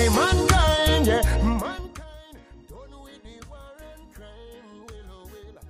mankind, yeah, mankind.